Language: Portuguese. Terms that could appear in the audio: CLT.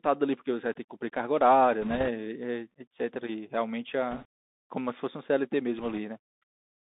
limitado ali, porque você vai ter que cumprir carga horária, né? e- Etc. E realmente a. Como se fosse um CLT mesmo ali, né?